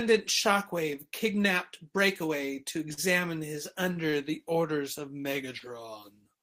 Shockwave kidnapped Breakaway to examine him under the orders of Megatron.